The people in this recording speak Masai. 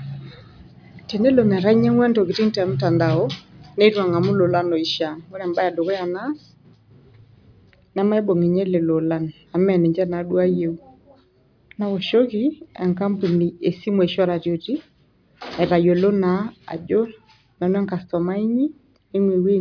Tenelo teneaku ilannywa lolan te mutandao , ninyangwa ilolan loishiia, ore embae edukuya edukuya naas , nemaibung ninye lelo olan amu mme ninche naaduo ayieu. Naoshoki enkampuni esimu ashu oratioti , aitayiolo naa ajo nanu enkastomai inyi ,ene wueji